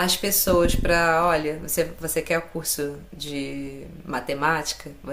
as pessoas para, olha, você, você quer o curso de matemática?